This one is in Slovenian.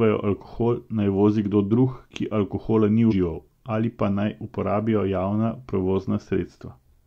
alkohol, naj vozi kdo drug, ki alkohola ni užival, ali pa naj uporabijo javna prevozna sredstva.